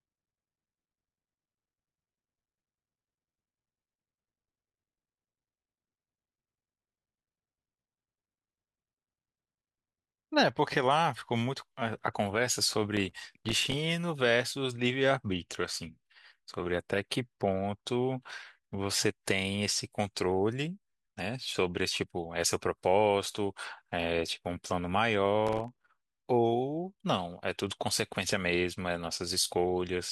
Né, porque lá ficou muito a, a conversa sobre destino versus livre-arbítrio, assim. Sobre até que ponto você tem esse controle, né? Sobre, tipo, é seu propósito, é, tipo, um plano maior, ou não. É tudo consequência mesmo, é nossas escolhas.